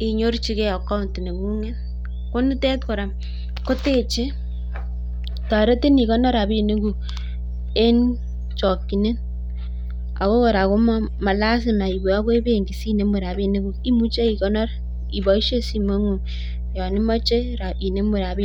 inyorchigei account neng'unget ko nitet kora kotoretin ikonor rapinikuk eng chokchinet ako kora malasima iwe akoi benki sinemu rapinikuk imuche ikonor iboishe simoing'ung yon imoche inemu rapinik